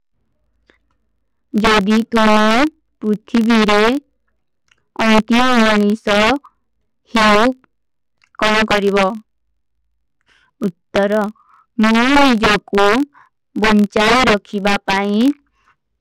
ଜଦୀ ତୁମ୍ହେଂ ପୁର୍ଥୀ ଭୀରେ ଅନ୍ତୀ ମମଲୀଶା ହେଊ କାନା କରିବା। ଉତ୍ତର, ମୁଝେ ନିଜକୁ ବନଚାଈ ରଖିବା ପାଈ